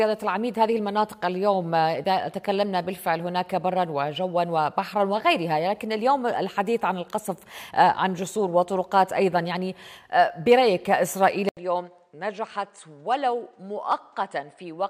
سيادة العميد هذه المناطق اليوم إذا تكلمنا بالفعل هناك برا وجوا وبحرا وغيرها لكن اليوم الحديث عن القصف آه، عن جسور وطرقات أيضا يعني آه، برأيك إسرائيل اليوم نجحت ولو مؤقتا في